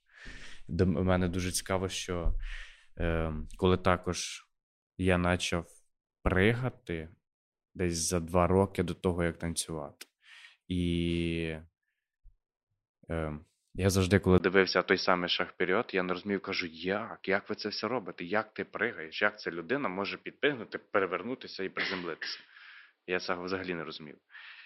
До мене дуже цікаво, що е, коли також я почав пригати десь за два роки до того, як танцювати. І е, я завжди, коли дивився той самий шаг вперед, я не розумів, кажу, як Як ви це все робите? Як ти пригаєш? Як ця людина може підпригнути, перевернутися і приземлитися? Я цього взагалі не розумів.